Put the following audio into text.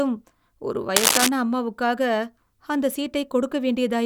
ஒரு வயசான அம்மாவுக்காக அந்த சீட்டைக் கொடுக்க வேண்டியதாயிருச்சு.